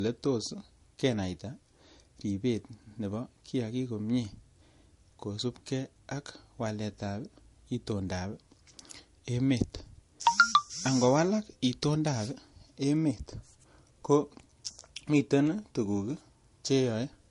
Ole tos kenaita ribet nebo kiagik komie kosubkei ak waletab itondap emet angowalak itondap emet komiten tuguk Che yoe